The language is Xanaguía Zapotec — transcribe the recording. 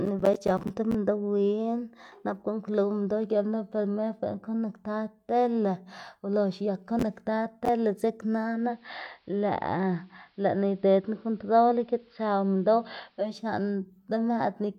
be c̲h̲apná ti minndoꞌ win nap guꞌnnkluwná minndoꞌ gëpná lo minndoꞌ primer biꞌnn conectar tele, ulox uyak conectar tele dzeknana lëꞌ lëꞌná idedná control ikëtsëw minndoꞌ bela xlaꞌn demëꞌdná